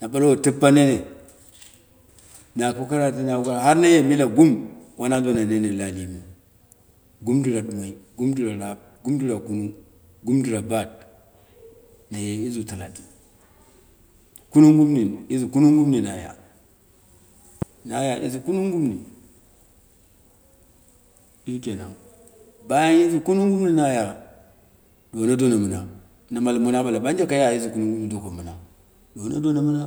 na bulwo tippa nene, naka karatu har naye mila gum wana dona nene lalii me guni dira dumoi, gumdira raab, gundira kunuu, gumdira baat, naye izu talatin, ku nu gumni, izu kanu gunni naya naya izu kunu guni, shikenan buyan izu kunu gunni naya duwano ɗono mina, na malim moni at bulno buuse kaya izu kuna gumni tako mina, duwono dono min